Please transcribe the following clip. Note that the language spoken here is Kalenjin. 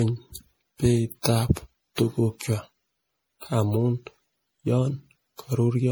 ngweny beitab